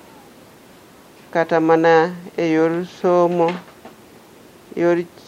Kata mana e yor some, yor